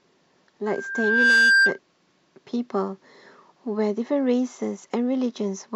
like staying united people where different races and religions